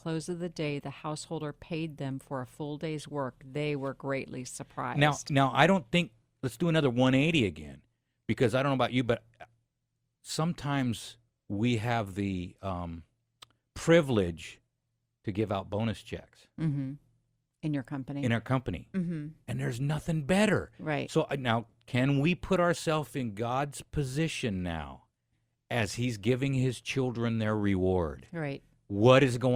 close of the day the householder paid them for a full day's work, they were greatly surprised. Now now I don't think let's do another 180 again because I don't know about you but sometimes we have the um, privilege to give out bonus checks. hmm in your company in our company mm-hmm. and there's nothing better right so uh, now can we put ourselves in god's position now as he's giving his children their reward right what is going